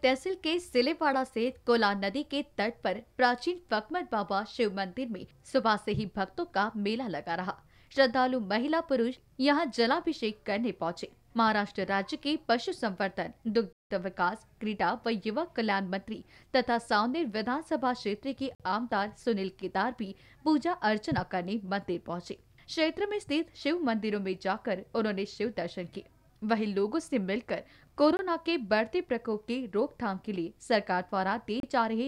तहसील के सिलेवाड़ा से कोला नदी के तट पर प्राचीन फकमत बाबा शिव मंदिर में सुबह से ही भक्तों का मेला लगा रहा श्रद्धालु महिला पुरुष यहाँ जलाभिषेक करने पहुँचे महाराष्ट्र राज्य के पशु संवर्धन दुग्ध विकास क्रीडा व युवा कल्याण मंत्री तथा सावनेर विधानसभा क्षेत्र के आमदार सुनील केदार भी पूजा अर्चना करने मंदिर पहुँचे क्षेत्र में स्थित शिव मंदिरों में जाकर उन्होंने शिव दर्शन किए वहीं लोगों से मिलकर कोरोना के बढ़ते प्रकोप के रोकथाम के लिए सरकार द्वारा दिए जा रहे